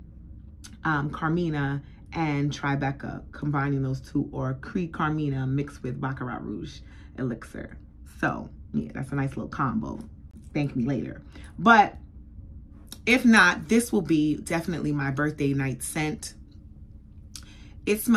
um, Carmina, and Tribeca, combining those two, or Creed Carmina mixed with Baccarat Rouge elixir. So, yeah, that's a nice little combo. Thank me later. But if not, this will be definitely my birthday night scent. It smells